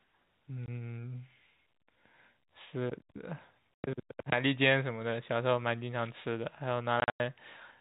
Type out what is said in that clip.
嗯，是。实海蛎煎什么的，小时候蛮经常吃的，还有拿来